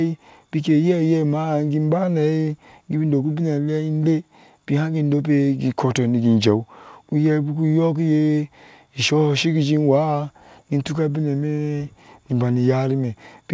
be yeye emaa gai ba nahɛɛ babidoku ubiyanle ele ba han gai dɔɔpe gai kotoh ni gai jaw uhɛɛ beku yɔɔk gai jeju wa ni tuka abiyen ni ni bani yarami